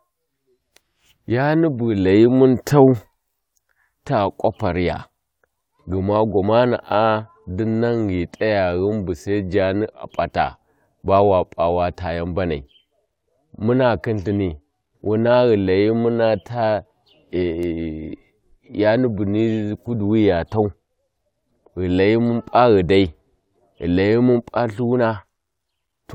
Yani bughu layi mun tau ta kwapariya gma gwamana'a dinnan ghi t’ayaghu sai jani a p’ata bawa p’a wa ta ya mbanai muna khin ithina wuna na hi layi mun taa ya bu ya tau ghi layi mun p’a ghidai ghi layi mmun p’a ihuna to